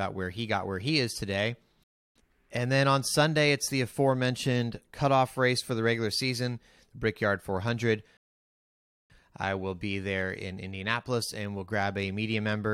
about where he got where he is today. And then on Sunday, it's the aforementioned cutoff race for the regular season, the Brickyard 400. I will be there in Indianapolis and will grab a media member